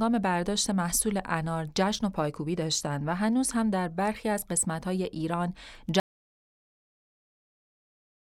برداشت محصول انار جشن و پایکوبی داشتند و هنوز هم در برخی از قسمت های ایران